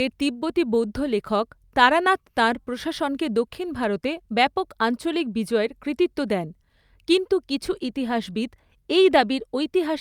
তিব্বতি বৌদ্ধ লেখক তারানাথ তাঁর প্রশাসনকে দক্ষিণ ভারতে ব্যাপক আঞ্চলিক বিজয়ের কৃতিত্ব দেন, কিন্তু কিছু ইতিহাসবিদ এই দাবির ঐতিহাসিক